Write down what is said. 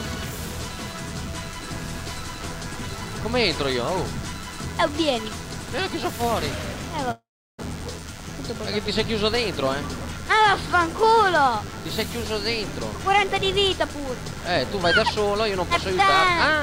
Come entro io? Oh. eh, vieni. Me ho chiuso fuori. Eh vabbè, capito. Perché ti sei chiuso dentro, eh? Ah, vaffanculo! Ti sei chiuso dentro. 40 di vita pure. Eh, tu vai da eh, solo, io non eh, posso Aspetta. aiutare.